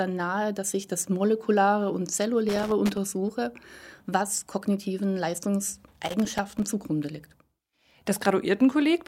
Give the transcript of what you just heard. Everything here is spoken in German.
dann nahe, dass ich das Molekulare und Zelluläre untersuche, was kognitiven Leistungseigenschaften zugrunde liegt. Das Graduiertenkolleg